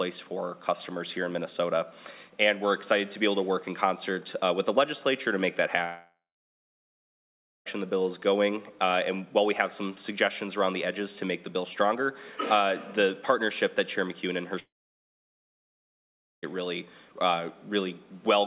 place for customers here in Minnesota and we're excited to be able to work in concert uh, with the legislature to make that happen. direction the bill is going, uh, and while we have some suggestions around the edges to make the bill stronger, uh, the partnership that Chair McEwen and her it really, uh, really well